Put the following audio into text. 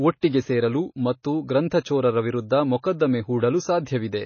ಒಟ್ಟಿಗೆ ಸೇರಲು ಮತ್ತು ಗ್ರಂಥಚೋರರ ವಿರುದ್ಧ ಮೊಕದ್ದಮೆ ಹೂಡಲು ಸಾಧ್ಯವಿದೆ.